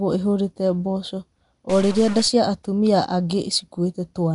ĩhũrĩte mboco, orĩrĩa ndaa cia atumia angĩ cikuĩte twana.